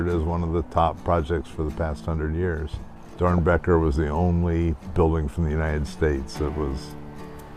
as one of the top projects for the past 100 years. Doernbecher was the only building from the United States that was